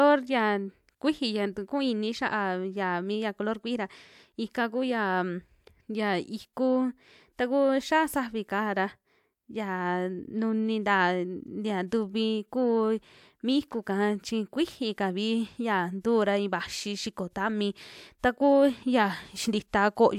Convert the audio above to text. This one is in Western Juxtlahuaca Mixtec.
color yan kuiji ya takuu ini xia'a. ya mia color kuiji ra ika kuya ya ikuu taku xiaa safi kaa ra ya nuninta ya ntuvi kuu mi iku'ka, chi kuiji kavii ntu ra i'i vaxi xiko tami, taku ya xintita koyo